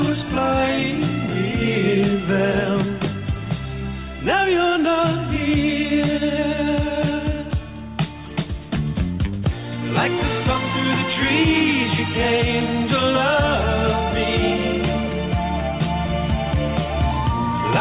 was flying. Like the sun through the trees, you came to love me.